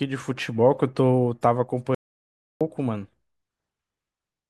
de futebol que eu tô, tava acompanhando pouco, mano.